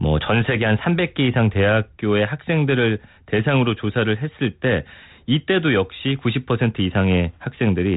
뭐 전 세계 한 300개 이상 대학교의 학생들을 대상으로 조사를 했을 때 이때도 역시 90% 이상의 학생들이